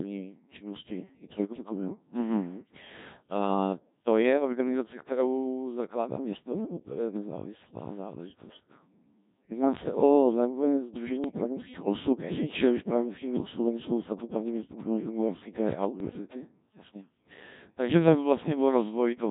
hlavní činnosti ICO jako takového. Uh-huh. A to je organizace, kterou zakládá město, nebo to je nezávislá záležitost? Jedná se o zájmové združení právnických osob, okay. přičemž právnickými osobami jsou statutární město Brno, Jihomoravský kraj a univerzity. Jasně. Uh, takže jde vlastně o rozvoj toho